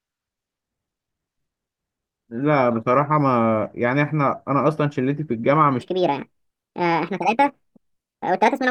لا بصراحة ما يعني احنا انا اصلا شلتي في الجامعة مش كبيرة يعني آه، احنا ثلاثة والثلاثة اسمنا